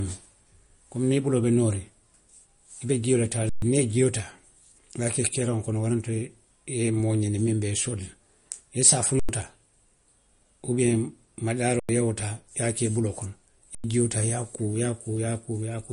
ňaamiŋ, komi niŋ i buloo be nooriŋ, i be jio le taa Niŋ i ye jio taa, i ye a ke keeraŋo to waranto i ye moo ňiniŋ miŋ be i sooli la. I ye saafinoo taa, ubiyeŋ madaaroo i ye wo taa i ye a ke i buloo kono, i jio taa i ye a kuu. i ye a kuu, i ye a kuu, i ye a kuu.